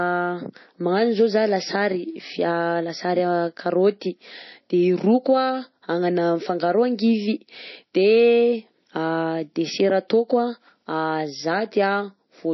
magnano zao zaho lasary fi- lasary karaoty, de roko an agnana mifangaro angivy, de dessert ataoko an: a zaty,